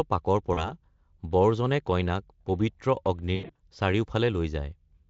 পাকৰ পৰা, বৰজনে কইনাক পবিত্ৰ অগ্নিৰ চাৰিওফালে লৈ যায়।